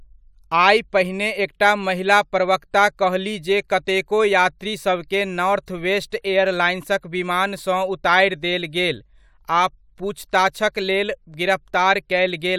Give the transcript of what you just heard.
आइ पहिने एकटा महिला प्रवक्ता कहलीह जे कतेको यात्रीसभकेँ नॉर्थवेस्ट एयरलाइंसक विमानसँ उतारि देल गेल आ पूछताछक लेल गिरफ्तार कयल गेल